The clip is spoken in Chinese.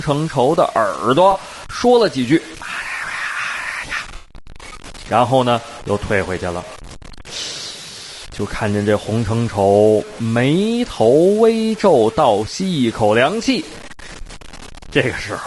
承畴的耳朵说了几句，哎呀，然后呢又退回去了。就看见这洪承畴眉头微皱，倒吸一口凉气。这个时候